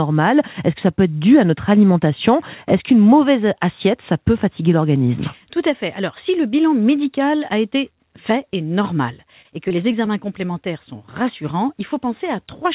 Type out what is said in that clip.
anormale, est-ce que ça peut être dû à notre alimentation Est-ce qu'une mauvaise assiette, ça peut fatiguer l'organisme Tout à fait. Alors si le bilan médical a été fait est normal et que les examens complémentaires sont rassurants, il faut penser à trois